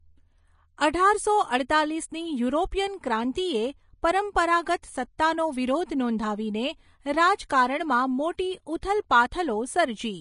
અઢારસો અડતાલીસની યુરોપીઅન ક્રાંતિએ પરંપરાગત સત્તાનો વિરોધ નોંધાવીને રાજકારણમાં મોટી ઊથલપાથલો સર્જી.